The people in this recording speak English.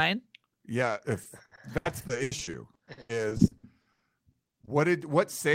Ryan? Yeah, if that's the issue, is what did what saved